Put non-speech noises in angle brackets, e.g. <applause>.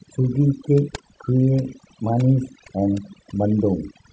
Sugee Cake kuih <unintelligible> and bandung